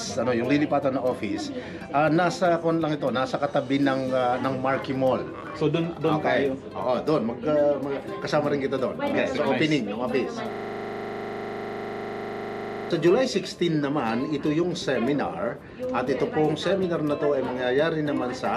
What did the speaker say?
ano yung lilipatan na office, uh, nasa kon lang ito, nasa katabi ng uh, ng Marquee Mall. So doon doon okay. tayo. Oo, doon mag, uh, mag kasama rin kita doon. Okay. So opening ng office. Sa July 16 naman, ito yung seminar at ito pong seminar na to ay mangyayari naman sa